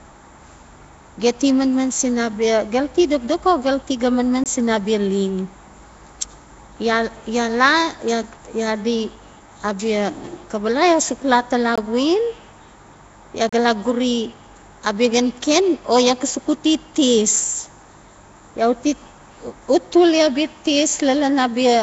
ge ti manman sin abia, gelu ti dokdok o gelu ti manman sin abia leng. Ya la ya ga la guri abia xenxen o ya ga suk uti tes. Ya ut tuali abia tes lalan abia